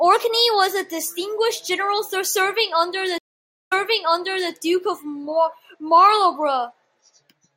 Orkney was a distinguished general serving under the Duke of Marlborough.